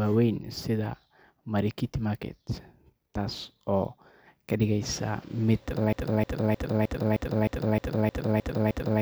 waaweyn sida Marikiti market, taas oo ka dhigaysa mid laga Beeraley